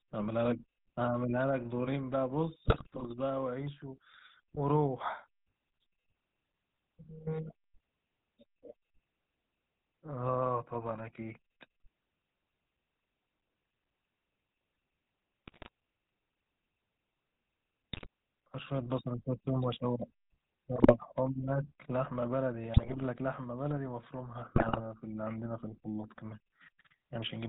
اعملها لك اعملها لك دورين بقى بص اغطس بقى وعيش وروح اه طبعا اكيد شوية بصل شوية ثوم واشوح اشوحهم لك لحمة بلدي هجيب لك لحمة بلدي وافرمها احنا في اللي عندنا في الخلاط كمان يعني مش هنجيب